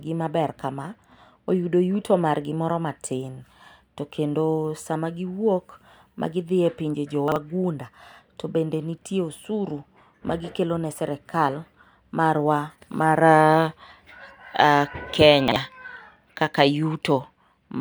maber kama ,oyudo yuto margi moro matin to kendo sama giwuok ma gidhi e pinje jowagunda to bende nitie osuru ma gikelo ne sirkal marwa mar Kenya kaka yuto